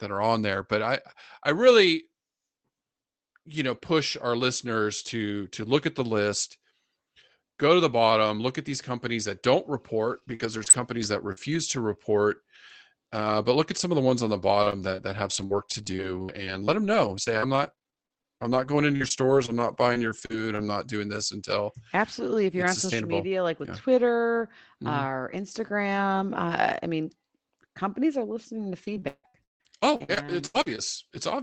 that are on there. But I I really you know push our listeners to to look at the list go to the bottom look at these companies that don't report because there's companies that refuse to report uh, but look at some of the ones on the bottom that that have some work to do and let them know say i'm not I'm not going into your stores. I'm not buying your food. I'm not doing this until absolutely. If you're on social media, like with yeah. Twitter mm-hmm. or Instagram, uh, I mean, companies are listening to feedback. Oh, and- yeah, it's obvious. It's